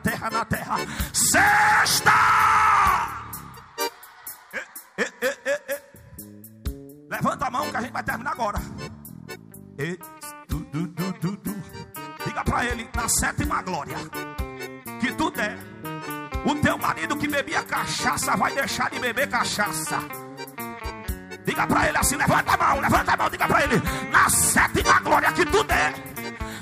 terra, na terra. Sexta! E, e, e, Levanta a mão que a gente vai terminar agora. Du, du, du, Diga para ele, na sétima glória, que tu der, o teu marido que bebia cachaça vai deixar de beber cachaça diga para ele assim: levanta a mão, levanta a mão, diga para ele: na sétima glória que tu der,